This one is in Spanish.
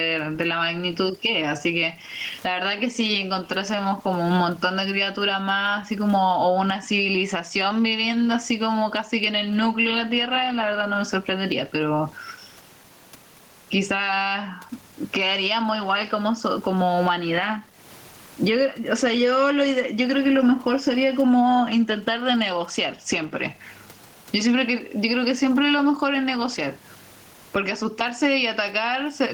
de la magnitud que es. Así que la verdad que si encontrásemos como un montón de criaturas más, así como, o una civilización viviendo así como casi que en el núcleo de la Tierra, la verdad no me sorprendería, pero quizás quedaríamos igual como, so- como humanidad. Yo, cre- o sea, yo, lo, ide- yo creo que lo mejor sería como intentar de negociar siempre. Yo siempre que, yo creo que siempre lo mejor es negociar, porque asustarse y atacar se-